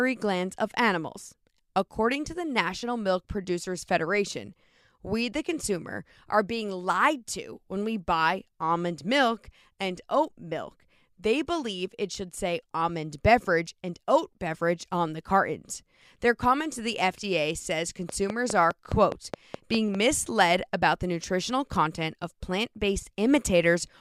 glands of animals. According to the National Milk Producers Federation, we, the consumer, are being lied to when we buy almond milk and oat milk they believe it should say almond beverage and oat beverage on the cartons. Their comment to the FDA says consumers are, quote, being misled about the nutritional content of plant based imitators